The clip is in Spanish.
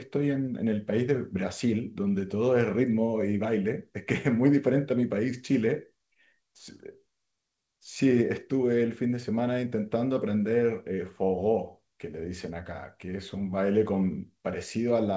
estoy en, en el país de Brasil, donde todo es ritmo y baile, es que es muy diferente a mi país, Chile. Sí, sí, estuve el fin de semana intentando aprender eh, forró, que le dicen acá, que es un baile con, parecido a